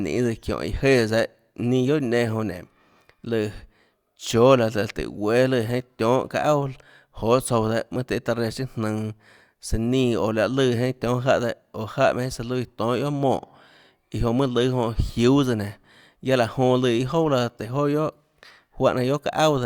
mønâ ninês çiónhå iã jéãs dehâ ninâ guiohà iã nenã jonã nénå lùã chóâ láhå tùhå guéâ lùã tionhâ çaâ auà johê tsouã dehâ guiaâ taã reã siâ nønå søã nínã oå láhã lùã jeinhâ tionhâ jáhã dehâ oå jáhã søã lùã iâ tonhâ guiohà monè dehâ iå jonã mønâ lùâ jonã jiúâ tsøã nénå guiaâ laã jonã lùã iâ jouà laã tùhå joà guiohà juáhã jnanhà guiohà çaâ auà